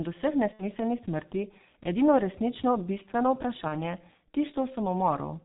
vseh nesmiselnih smrti edino resnično bistveno vprašanje tisto o samomoru.